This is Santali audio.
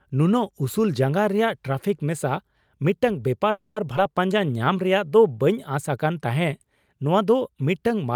ᱱᱩᱱᱟᱹᱜ ᱩᱥᱩᱞ ᱡᱟᱸᱜᱟ ᱨᱮᱭᱟᱜ ᱴᱨᱟᱯᱷᱤᱠ ᱢᱮᱥᱟ ᱢᱤᱫᱴᱟᱝ ᱵᱮᱯᱟᱨ ᱵᱷᱟᱲᱟ ᱯᱟᱸᱡᱟ ᱧᱟᱢ ᱨᱮᱭᱟᱜ ᱫᱚ ᱵᱟᱹᱧ ᱟᱥ ᱟᱠᱟᱱ ᱛᱟᱦᱮᱸ ᱼ ᱱᱚᱶᱟ ᱫᱚ ᱢᱤᱫᱴᱟᱝ